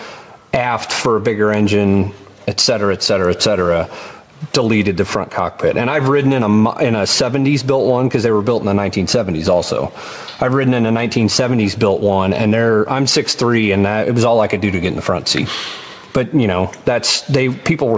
aft for a bigger engine, et cetera, et cetera, et cetera, deleted the front cockpit. And I've ridden in a in a 70s built one because they were built in the 1970s also. I've ridden in a 1970s built one, and they're I'm 6'3", and that, it was all I could do to get in the front seat. But you know, that's they people were